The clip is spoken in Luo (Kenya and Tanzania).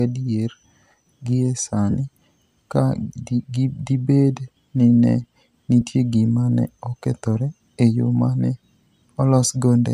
gadier gie sani ka dibed ni ne nitie gima ne okethore e yo ma ne olosgo